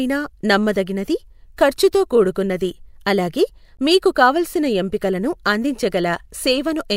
నమ్మదగినది, ఖర్చుతో కూడుకున్నది, అలాగే మీకు కావలసిన ఎంపికలను అందించగల సేవను